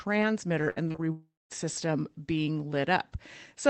neurotransmitter and the reward system being lit up. So